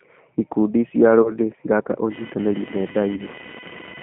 Ikundi cia rũrĩrĩ ciraka ũnyitanĩri nenda-inĩ.